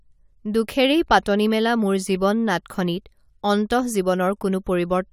দুখেৰেই পাতনি মেলা মোৰ জীৱন নাটখনিত অন্তঃজীৱনৰ কোনো পৰিবৰ্ত্তন